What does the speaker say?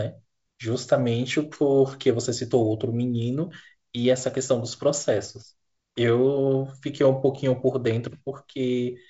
né? Justamente porque você citou outro menino e essa questão dos processos. Eu fiquei um pouquinho por dentro porque,